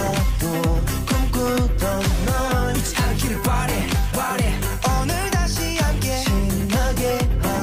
않아도 꿈꾸던 널 It's out of here body body 오늘 다시 함께 신나게 함께